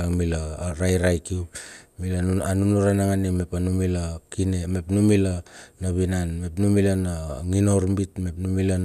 yongan mila rai ria kium, mila a nunuran nagandi mep a numila a kine, mep anumila na vinan, mep a mumila na nginor bit, mep numila